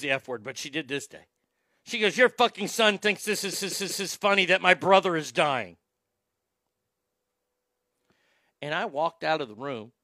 the F word, but she did this day. She goes, Your fucking son thinks this is funny that my brother is dying. And I walked out of the room